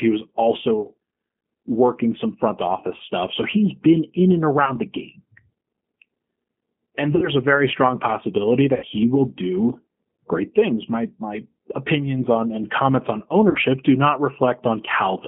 he was also working some front office stuff. So he's been in and around the game. And there's a very strong possibility that he will do great things. My my opinions on and comments on ownership do not reflect on Calvin.